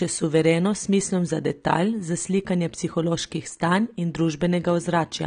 suvereno, s smislom za detajl, za slikanje psiholoških stanj in družbenega ozračja.